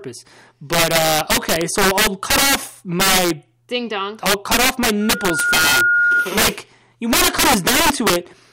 purpose. But, uh, okay, so I'll cut off my. Ding dong. I'll cut off my nipples for you. like, when it comes down to it,